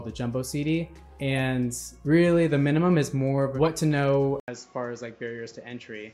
the jumbo CD. And really the minimum is more what to know as far as like barriers to entry.